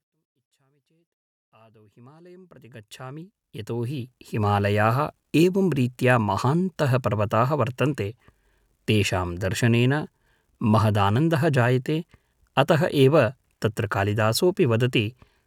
कर्तुम् इच्छामि चेत् आदौ हिमालयं प्रति गच्छामि यतोहि हिमालयाः एवं रीत्या महान्तः पर्वताः वर्तन्ते तेषां दर्शनेन महदानन्दः जायते अतः एव तत्र कालिदासोऽपि वदति